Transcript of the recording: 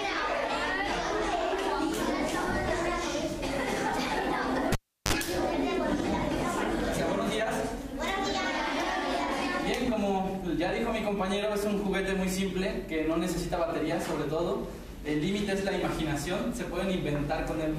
es un juguete muy simple que no necesita batería sobre todo. El límite es la imaginación, se pueden inventar con él